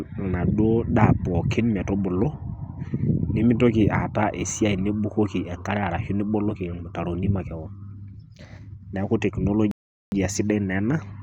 enaduo daa pookin metubulu, nimintoki aatau esiai nibukoki enkare arashu niboloki ilmutaroni makewon, neaku teknolojia sidai naa ena,